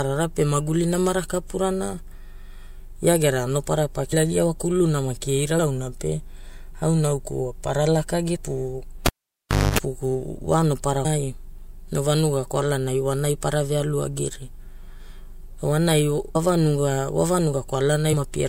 maparara pe maguli namana kapurana, ia gera anopara pa kilagia wa. Kuluna maki e irauirauna pe au nauku para lakira kapu, kapu wa anopara kopunai. Ne vanuga kwalani wanai para ve alu agiria. Wanai, wa vanuga kwalanai nama pie